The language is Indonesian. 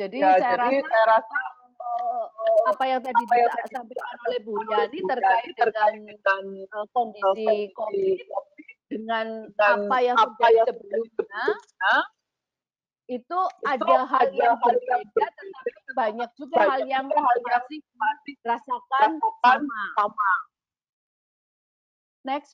jadi, ya, saya, jadi rasa, saya rasa eh, apa yang tadi disampaikan oleh Bu Yani terkait dengan, dengan eh, eh, kondisi COVID dengan apa yang apa yang sebelumnya itu, ada hal yang berbeda tetapi banyak juga hal yang masih rasakan sama. Next